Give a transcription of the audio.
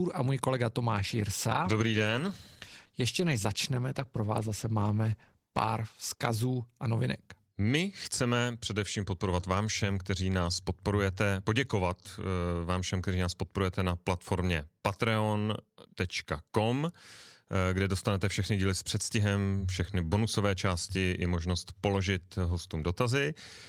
a můj kolega Tomáš Jirsa. Dobrý den. Ještě než začneme, tak pro vás zase máme pár vzkazů a novinek. My chceme především podporovat vám všem, kteří nás podporujete, poděkovat eh, vám všem, kteří nás podporujete na platformě patreon.com, eh, kde dostanete všechny díly s předstihem, všechny bonusové části i možnost položit hostům dotazy.